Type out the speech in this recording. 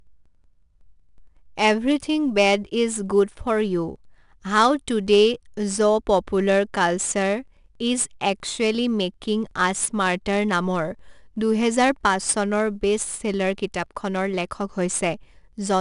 everything bad is good for you how today's popular culture is actually making us smarter নামৰ দুহেজাৰ পাঁচ চনৰ bestseller কিতাপখনৰ লেখক হৈছে